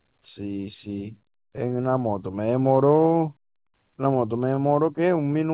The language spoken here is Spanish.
sí, sí, en la moto me demoró, la moto me demoró, ¿qué? Un minuto